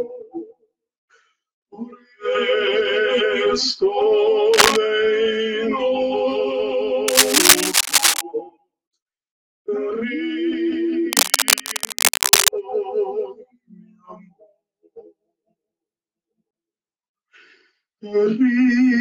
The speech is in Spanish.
signore uriento nei tuoi lindo,